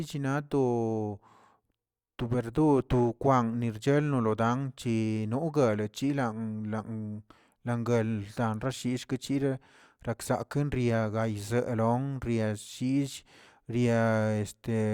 nato to verdur to kwan nirchenlo lodan chi noguelon chilan lan- langlə larashish kochir rsakn gay yizee lon, ryeshis, rya